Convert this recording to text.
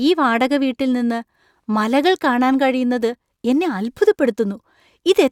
ഈ വാടകവീട്ടിൽ നിന്ന് മലകള്‍ കാണാൻ കഴിയുന്നത് എന്നെ അത്ഭുതപ്പെടുത്തുന്നു. ഇത്